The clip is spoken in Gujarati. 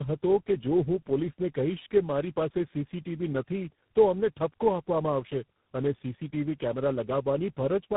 હતો કે જો હું પોલીસને કહીશ કે મારી પાસે સીસીટીવી નથી તો અમને ઠપકો આપવામાં આવશે અને સીસીટીવી કેમેરા લગાવવાની ફરજ